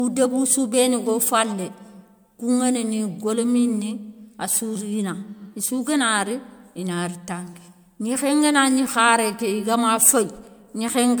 débou bénou go falé koughany ni, golmy ni, assou rina, i sou gana ri i na ri tangui. Gnékhé ngana gni kharé ké i gama féyi, gnékhé